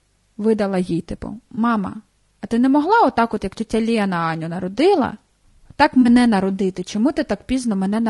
видала їй, типу, мама, а ти не могла отак, от як тетя Лєна Аню народила, так мене народити? Чому ти так пізно мене